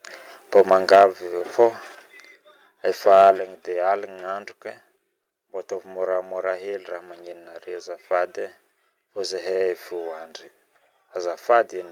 mbao miangavy fao efa aligna dia aligna andro kay mbao ataovo moramora hely raha magnenonareo azafady fao zahay efa hoandry azafady